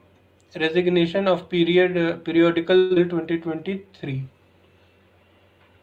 resignation of period uh, periodical bill 2023